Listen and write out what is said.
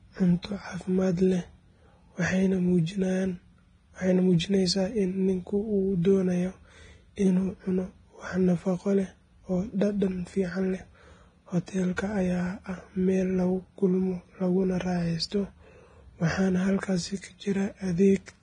cunto caafimaad leh, waxayna muujinaysaa in ninku uu doonayo inuu cuno wax nafaqo leh oo dhadhan fiican leh. Hotelka ayaa ah meel lagu kulmo laguna raaxeysto, waxaana halkaas ka jira adeeg